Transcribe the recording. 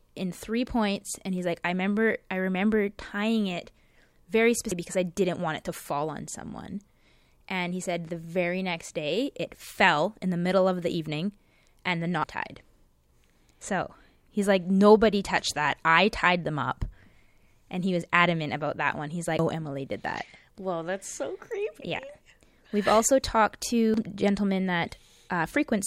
in three points and he's like i remember i remember tying it very specifically because i didn't want it to fall on someone and he said the very next day it fell in the middle of the evening and the knots untied so he's like nobody touched that i tied them up and he was adamant about that one he's like know emily did that well that's so creepy yeah we've also talked to old gentleman that uh, frequents